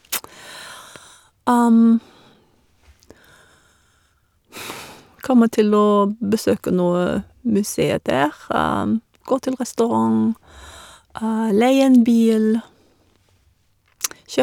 Kommer til å besøke noe museer der, gå til restaurant, leie en bil,